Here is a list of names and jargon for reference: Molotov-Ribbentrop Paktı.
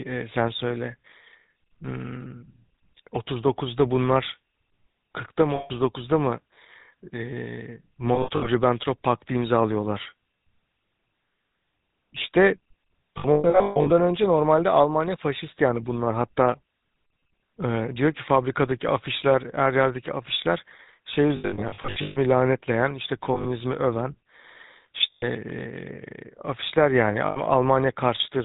e, sen söyle. Hmm, 39'da bunlar 40'ta mı 39'da mı e, Molotov-Ribbentrop Paktı imzalıyorlar. İşte tam o dönem ondan önce normalde Almanya faşist yani bunlar. Hatta e, diyor ki fabrikadaki afişler, her yerdeki afişler şey üzerine yani faşizmi lanetleyen, işte komünizmi öven, işte e, afişler yani ama Almanya karşıtı